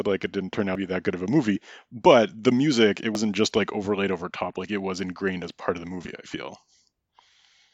like it didn't turn out be that good of a movie. But the music, it wasn't just like overlaid over top; like it was ingrained as part of the movie. I feel.